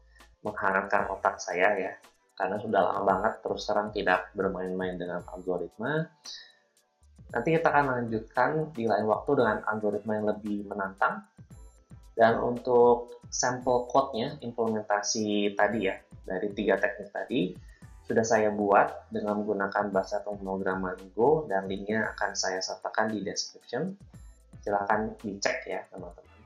menghangatkan otak saya ya. Karena sudah lama banget terus terang tidak bermain-main dengan algoritma. Nanti kita akan lanjutkan di lain waktu dengan algoritma yang lebih menantang dan untuk sampel code-nya, implementasi tadi ya, dari tiga teknik tadi, sudah saya buat dengan menggunakan bahasa pemrograman Go dan linknya akan saya sertakan di description. Silahkan dicek ya teman-teman.